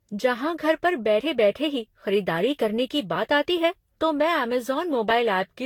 जहाँ घर पर बैठे बैठे ही खरीदारी करने की बात आती है तो मैं अमेज़न मोबाइल ऐप की